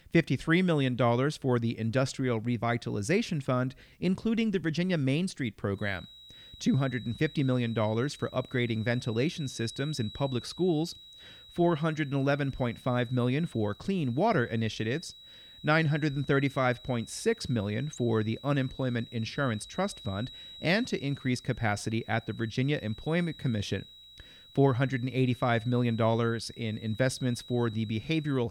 $53 million for the Industrial Revitalization Fund, including the Virginia Main Street Program. $250 million for upgrading ventilation systems in public schools, $411.5 million for clean water initiatives, 935.6 million for the Unemployment Insurance Trust Fund and to increase capacity at the Virginia Employment Commission. $485 million in investments for the behavioral